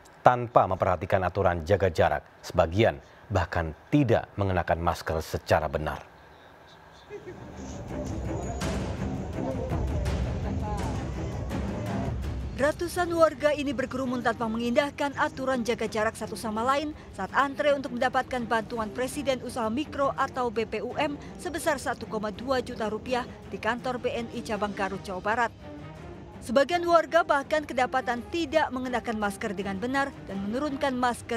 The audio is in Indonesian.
tanpa memperhatikan aturan jaga jarak. Sebagian bahkan tidak mengenakan masker secara benar. Ratusan warga ini berkerumun tanpa mengindahkan aturan jaga jarak satu sama lain saat antre untuk mendapatkan bantuan Presiden Usaha Mikro atau BPUM sebesar 1,2 juta rupiah di kantor BNI Cabang Garut, Jawa Barat. Sebagian warga bahkan kedapatan tidak mengenakan masker dengan benar dan menurunkan masker